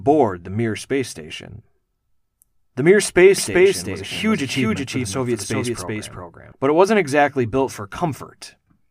board the Mir space station. The Mir space station was a huge achievement for the Soviet space program, but it wasn't exactly built for comfort.